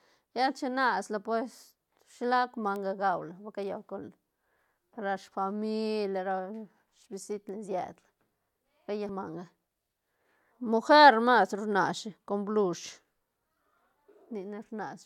lla chinas la pues shilac manga gaula va cayau la con ra famila ra visit ni sied tla ca llac manga mojar masru rnas shi con blush nic nac rnashi